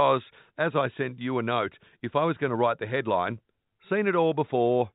as I sent you a note, if I was going to write the headline, seen it all before,